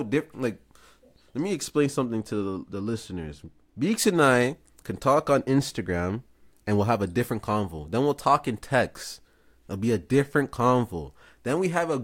different, like let me explain something to the, the listeners. Beaks and I can talk on Instagram and we'll have a different convo. Then we'll talk in text. It'll be a different convo. Then we have a